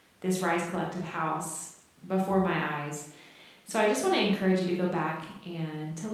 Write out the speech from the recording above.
this Rise Collective House before my eyes. So I just want to encourage you to go back and to